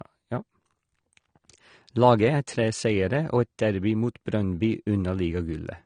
Laget er tre seire og et derby mot Brøndby unna ligagullet.